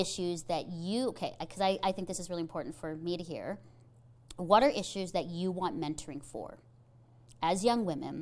issues that you, okay, because I, I think this is really important for me to hear. What are issues that you want mentoring for? As young women,